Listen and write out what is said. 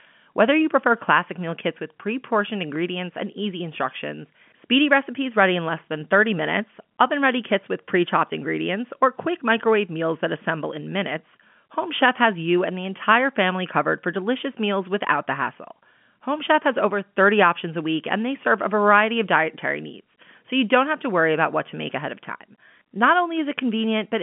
Whether you prefer classic meal kits with pre portioned ingredients and easy instructions, speedy recipes ready in less than 30 minutes, oven ready kits with pre chopped ingredients, or quick microwave meals that assemble in minutes, Home Chef has you and the entire family covered for delicious meals without the hassle. Home Chef has over 30 options a week and they serve a variety of dietary needs, so you don't have to worry about what to make ahead of time. Not only is it convenient, but